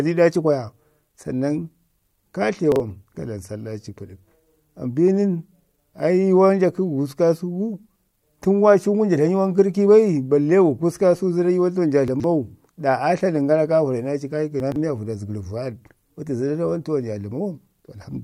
ɗa ci kwaya sannan kaa tle man ka dlami salla ci kə pədək pi nən ai yuwan ja kə gusku kaasau gu, tən waaci ngum ja dlam yuwan kə kirrki bai balle gusku kaasau zada yuwan tuwan ja dlamau? Da aa tlanən gara ka vərayi naa ci ka iki naa miya vəda zəgər vaɗ. Wate zada yuwan tawan ja dlamau?